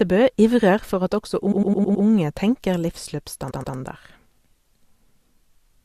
ivrer for at også unge tenker livsløpsstandard.